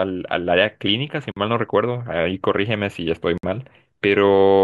al, al área clínica, si mal no recuerdo, ahí corrígeme si estoy mal, pero